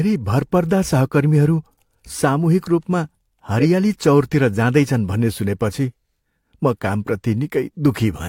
धेरै भरपर्दा सहकर्मीहरू सामूहिक रूपमा हरियाली चउरतिर जाँदैछन् भन्ने सुनेपछि म कामप्रति निकै दुखी भएँ।